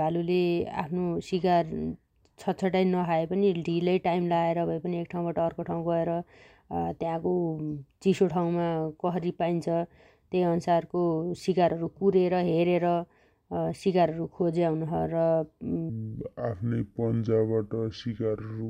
भालुले आफ्नो शिकार छट्छटाइ नखाएपनि ढिलै टाइम लाएर भएपनि एक ठाउबाट अर्को ठाउ गएर तागो चिसो ठाउमा कसरी पाइन्छ त्यै अन्सारको शिकारहरु कुरेर हेरेर शिकारहरु खोज्या हुनोछ र आफ्नै पन्जाबाट शिकारहरु